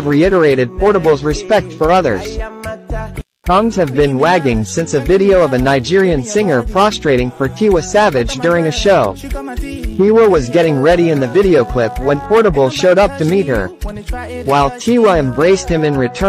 reiterated Portable's respect for others. Tongues have been wagging since a video of a Nigerian singer prostrating for Tiwa Savage during a show. Tiwa was getting ready in the video clip when Portable showed up to meet her. While Tiwa embraced him in return